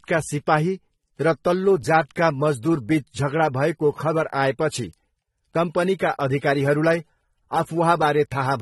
सिपाही र तल्लो जातका मजदुरबिच झगडा भएको खबर आएपछि कम्पनीका अधिकारीहरूलाई अफवाहबारे थाहा